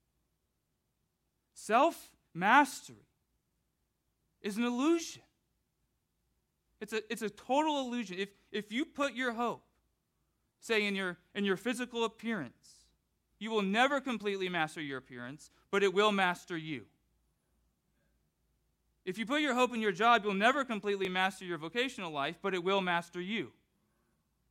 Self mastery is an illusion. It's a, it's a total illusion. If, if you put your hope, say, in your, in your physical appearance, you will never completely master your appearance, but it will master you. If you put your hope in your job, you'll never completely master your vocational life, but it will master you.